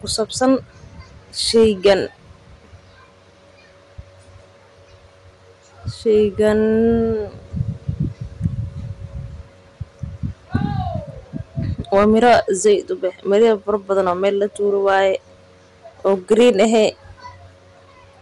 ku sabsan sheygan waa mira fara badan oo meel la tuure.